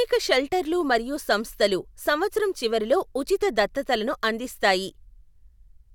షెల్టర్లు మరియు సంస్థలు సంవత్సరం చివరిలో ఉచిత దత్తతలను అందిస్తాయి.